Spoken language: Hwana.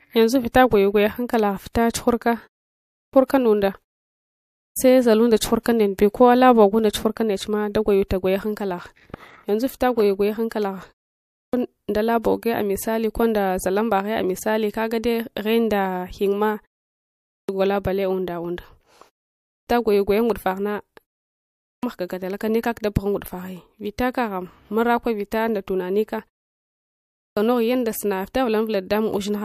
Yanzu vita gwiyu gwaya hankalagh vita chughurka chughurka ndunda base zalunda chughurka ndechibah ko ala bogunda chughur ka ndechma dagwayuta gwaya hankalagh yanzu vita gwayu gwaya hankalagh kondala bogiya misali konda zallambaghija misali kagide gheng da ghingma gota bale undar unda vita gwayu gwaya ngudufaghna mahgaka dalaka nekag ɗaɗughung ngudufa ghi vitakagha maraliwe vita nda tunani ka haka noghu yanda sunals vita vulanavula dedamung ushinghshaka